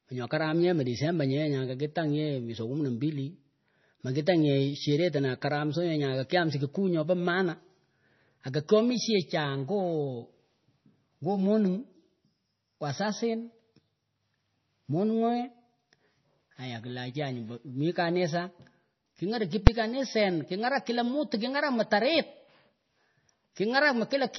Nyoh karam yeh meh december yeh nyan katikitangyen mweswa kumi na mbi mekitangnyeh sherehe tanah karam sonyeh nyah kakyam sikuku nyopah maana akakyomishechah aah ngooh ngoh moningh wasasin moninghe itayah kiah achahnyuh pa mih kanisa kingerak chi pih kanisa kingarak kila mtu kingarak muh tarit kingarak mah kila